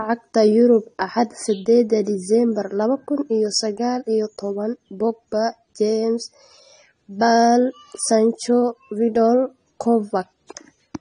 Cagta Yurub Axad sideda diseembar labo kuun iyo sagaal iyo tobaan : Pogba, James, Bale, Sancho, Vidal, Kovac